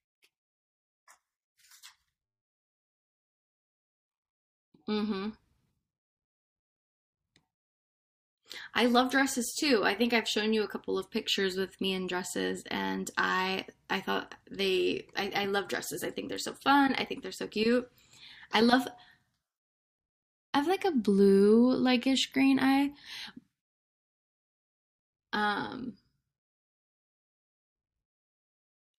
Mm-hmm. I love dresses too. I think I've shown you a couple of pictures with me in dresses, and I I thought they I, I love dresses. I think they're so fun. I think they're so cute. I love I have like a blue like-ish green eye. Um,